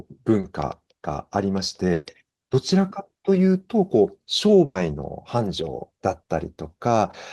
う、文化がありまして、どちらかというと、こう、商売の繁盛だったりとか、